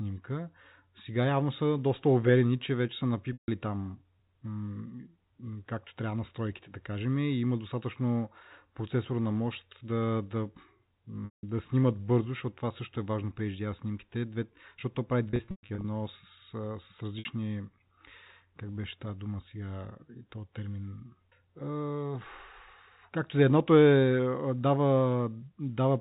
снимка. Сега явно са доста уверени, че вече са напипали там м- както трябва настройките, да кажем, и има достатъчно процесорна мощ да, да, да снимат бързо, защото това също е важно при HDR снимките, две, защото то прави две снимки, едно с, с, с различни как беше тази дума сега, и то термин е, както за е, едното е, дава, дава